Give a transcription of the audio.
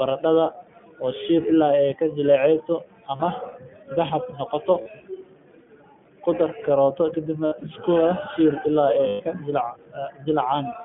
baradada shiil ilaa aay suugada waxeey ledahay faaidoyin badan